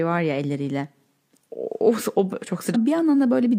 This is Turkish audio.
var ya elleriyle. O, o çok sıcak ama bir yandan da böyle bir